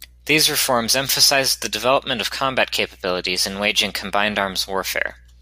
These reforms emphasized the development of combat capabilities in waging combined arms warfare.